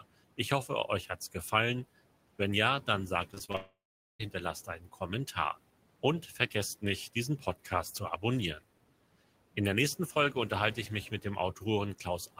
Ich hoffe, euch hat's gefallen. Wenn ja, dann sagt es hinterlasst einen Kommentar. Und vergesst nicht, diesen Podcast zu abonnieren. In der nächsten Folge unterhalte ich mich mit dem Autoren Klaus